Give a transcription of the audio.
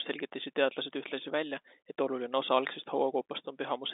selgitasid teadlased ühtlasi välja, et oluline osa algsest hauakoopast on pühamu